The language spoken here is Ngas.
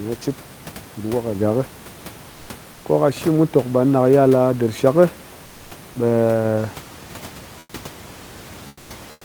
kɨchit ɗin wok gak. Ko kashi mu tok ɓangɗak yalla ɗirshakɨ ɓe